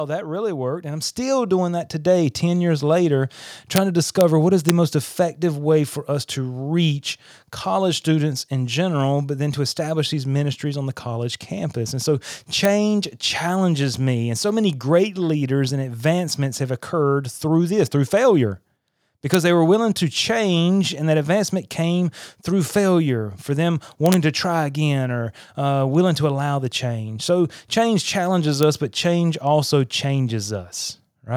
that really worked. And I'm still doing that today, 10 years later later trying to discover what is the most effective way for us to reach college students in general, but then to establish these ministries on the college campus. And so change challenges me. And so many great leaders and advancements have occurred through this, through failure because they were willing to change, and that advancement came through failure for them wanting to try again or uh, willing to allow the change. So, change challenges us, but change also changes us,